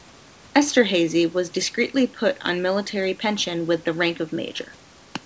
Esterhazy was discreetly put on military pension with the rank of major.